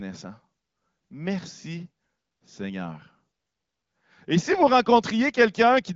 reconnaissant. Merci Seigneur. Et si vous rencontriez quelqu'un qui